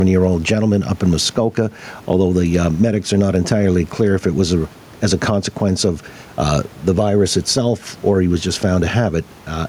year old gentleman up in Muskoka, although the uh, medics are not entirely clear if it was a, as a consequence of uh, the virus itself or he was just found to have it uh,